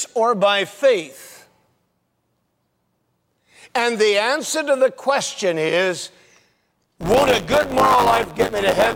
or by faith. And the answer to the question is won't a good moral life get me to heaven?